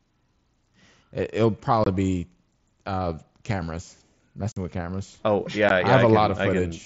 It, will probably be uh, cameras, messing with cameras. Oh, yeah. yeah I have I a can, lot of footage.